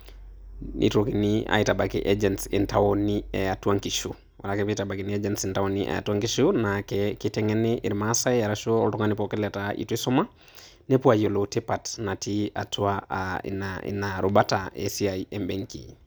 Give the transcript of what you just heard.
neitokini aitabaki agents itaoni eatua nkishu ,ore ake pitabaikini agents eatua nkishu na kitangeni ilmasae ashu oltungani pooki leeta etu isuma nepuo ayiolou tipat naati atua ina ina rubata esiai ebenki .